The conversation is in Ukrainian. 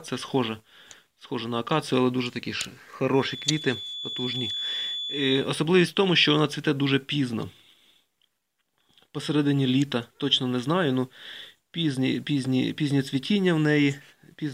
схоже. Схоже на акацію, але дуже такі ж хороші квіти, потужні. І особливість в тому, що вона цвіте дуже пізно. Посередині літа, точно не знаю, ну пізні, пізні, пізнє цвітіння в неї, пізно